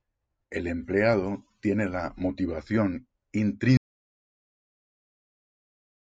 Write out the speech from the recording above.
El empleado tiene la motivación intrínseca